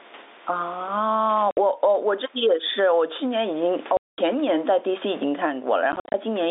哦，我哦，我这里也是，我去年已经，哦，前年在 DC 已经看过了，然后他今年